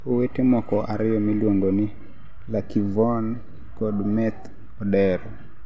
Owete moko ariyo miluongo ni luckyvon kod Meth Odero